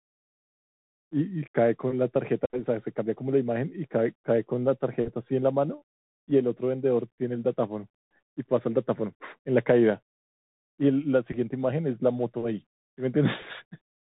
y, y cae con la tarjeta, o sea, se cambia como la imagen y cae, cae con la tarjeta así en la mano y el otro vendedor tiene el datáfono y pasa el datáfono en la caída. Y el- la siguiente imagen es la moto ahí. ¿Sí me entiendes?